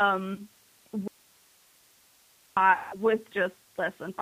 um, with five with just less than